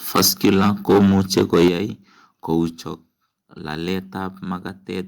vascular komuche koyai kouchok laletab makatetab